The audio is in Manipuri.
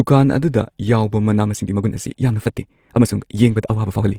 ꯗꯨꯀꯥꯟ ꯑꯗꯨꯗ ꯌꯥꯎꯕ ꯃꯅꯥ-ꯃꯁꯤꯡꯒꯤ ꯃꯒꯨꯟ ꯑꯁꯤ ꯌꯥꯝꯅ ꯐꯠꯇꯦ ꯑꯃꯁꯨꯡ ꯌꯦꯡꯕꯗ ꯑꯋꯥꯕ ꯐꯥꯎꯍꯜꯂꯤ꯫